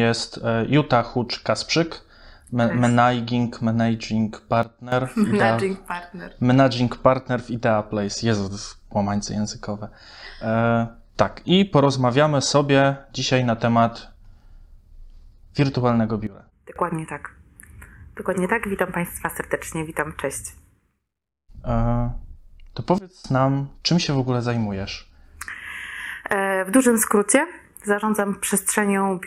jest e, Juta Hucz-Kasprzyk, tak. managing, managing partner. Managing partner. Managing partner w Idea Place. Jezu, łamańce językowe. E, tak, i porozmawiamy sobie dzisiaj na temat wirtualnego biura. Dokładnie tak. Dokładnie tak. Witam Państwa serdecznie. Witam, cześć. E, to powiedz nam, czym się w ogóle zajmujesz? E, w dużym skrócie zarządzam przestrzenią